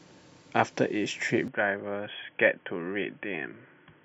after each trip drivers get to rate them